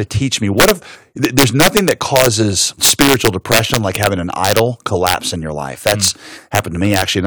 to teach me what if th- there's nothing that causes spiritual depression like having an idol collapse in your life hmm. that's mm. happened to me actually